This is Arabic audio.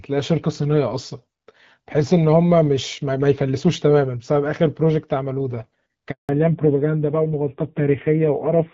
اللي هي شركه صينيه اصلا بحيث ان هم مش ما, ما يفلسوش تماما بسبب اخر بروجكت عملوه ده كان مليان بروباجندا بقى ومغالطات تاريخيه وقرف